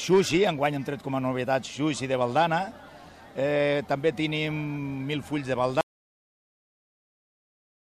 sushi, guany hem tret com a novetat sushi de baldana, eh, també tenim mil fulls de baldana,